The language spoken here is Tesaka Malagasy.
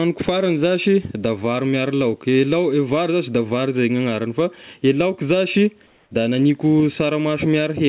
nohaniko farany zashy da vary miaro laoky, e lao- vary zashy da vary zay gn'anaragny, fa e laoka zashy da naniko saramaso miaro hegna